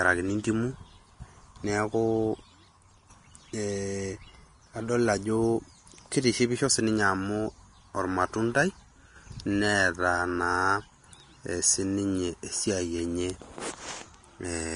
neyiarakini ndimu, neaku ee adol ajo kitishipisho si ninye amu, ormatundai neata naa si ninye esiai enye eeh